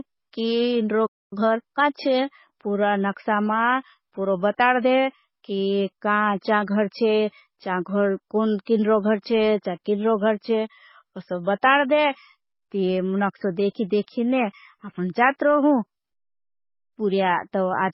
कि इन्डरो घ़र काँ छे पुरा नक्षा मां पुरो बतार दे कि काँ चा घ़र छे। चा घ़र कुन इंडरो घ़र छे चा इंडरो घ़र छे उससे बतार दे ते मुनाक्षो। देखि देखिने आपने जात्रो हूं पुर्या तो